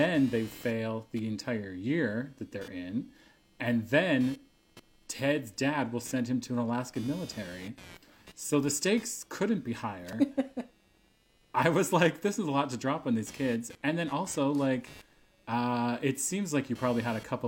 then they fail the entire year that they're in. And then Ted's dad will send him to an Alaskan military. So the stakes couldn't be higher. I was like, this is a lot to drop on these kids. And then also, like, uh, it seems like you probably had a couple